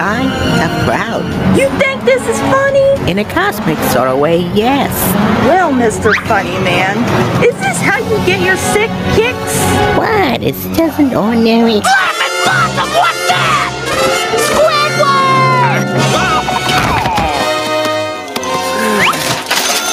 time? Tough crowd. You think this is funny? In a cosmic sort of way, yes. Well, Mr. Funny Man, is this how you get your sick kicks? What? It's just an ordinary... Damn it, What